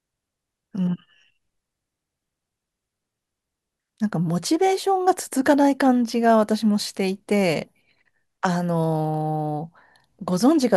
うんなんか、モチベーションが続かない感じが私もしていて、あのーご存知か